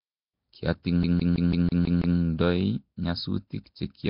kiatingdoi nyasutik che